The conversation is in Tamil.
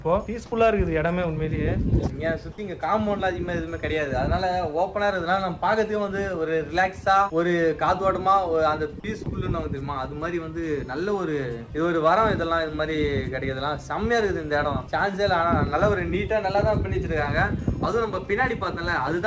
இப்போ பீஸ்ஃபுல்லாக இருக்குது இடமே உண்மையிலேயே இங்க சுற்றி இங்கே காம்பவுண்ட்ல அதிகமாக எதுவுமே கிடையாது அதனால ஓப்பனாக இருக்கிறதுனால நம்ம பார்க்கறதுக்கு வந்து ஒரு ரிலாக்ஸாக ஒரு காத்தோட்டமா அந்த பீஸ்ஃபுல்லு நமக்கு தெரியுமா அது மாதிரி வந்து நல்ல ஒரு இது ஒரு வரம் இதெல்லாம் இது மாதிரி கிடைக்கிறதுலாம் செம்மையாக இருக்குது இந்த இடம் சான்ஸே இல்லை ஆனால் நல்ல ஒரு நீட்டாக நல்லா தான் பண்ணி வச்சிருக்காங்க அதுவும் நம்ம பின்னாடி பார்த்தோம்ல அதுதான்